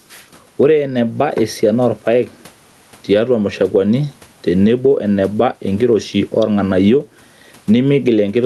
ore eneba esiana orpaek etiii atua imushakuani tenebo eneba enkiroshi oolang'anayio nemeing'ial